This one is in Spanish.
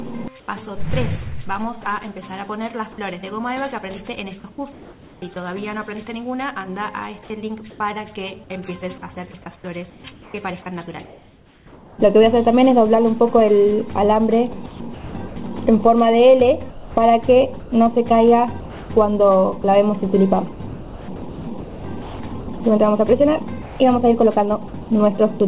Paso 3. Vamos a empezar a poner las flores de goma eva que aprendiste en estos cursos. Si todavía no aprendiste ninguna, anda a este link para que empieces a hacer estas flores que parezcan naturales. Lo que voy a hacer también es doblarle un poco el alambre en forma de L para que no se caiga cuando clavemos el tulipán. Simplemente vamos a presionar y vamos a ir colocando nuestros